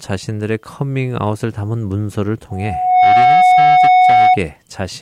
자신들의 커밍아웃을 담은 문서를 통해 우리는 성직자에게 자신의